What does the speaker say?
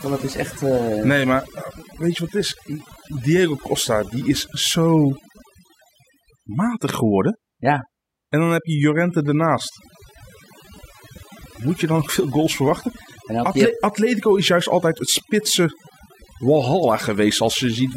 van dat is echt. Uh... Nee, maar weet je wat het is? Diego Costa, die is zo matig geworden. Ja. En dan heb je Jorente ernaast. Moet je dan veel goals verwachten? En Atletico is juist altijd het spitse walhalla geweest. Als je ziet